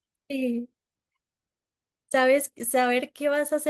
sí. Sabes, saber qué vas a hacer